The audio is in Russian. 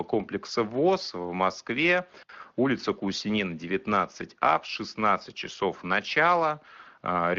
комплекса ВОЗ в Москве, улица Кусинина, 19А, в 16 часов начала. А,